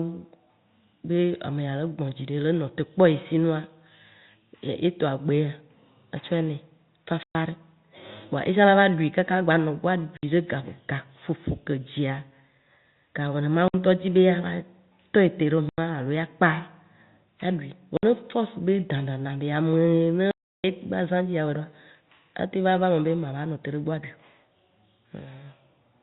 be ameya le gbɔ̃ dziɖi le kpɔ ye sinua, ye tɔa gbe ya tsɔe nɛ fafa ɖe. Kpoa yetsã lava ɖui kaka la gba nɔ egbɔ la ɖui ɖe gaƒoƒo ke dzia, gaƒoƒo ke ne Mawu ŋtɔ dzi be ya tɔete ɖe huma alo ya kpa yaɖui, vɔ ne force be dãdãdã ameyi ne ba zã dzi yea wɔe ɖoa, ateŋ va va me be, mava nɔ te ɖe gbɔ aɖui o